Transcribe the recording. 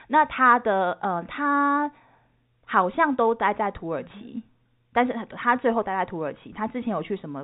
那他的呃他好像都待在土耳其，但是他他最后待在土耳其，他之前有去什么